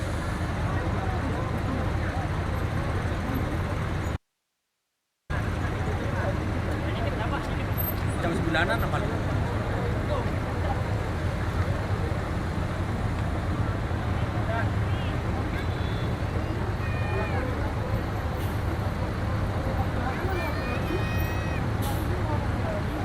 no, no, no